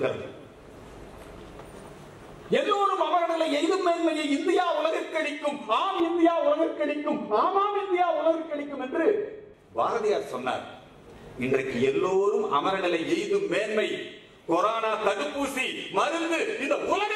எல்லோரும் அவர்களை எய்தும் மேன்மையை இந்தியா அளிக்கும் ஆம் இந்தியா அளிக்கும் ஆமாம் இந்தியா அளிக்கும் என்று பாரதியார் சொன்னார் இன்றைக்கு எல்லோரும் அமரநிலை எய்தும் மேன்மை கொரோனா தடுப்பூசி மருந்து இந்த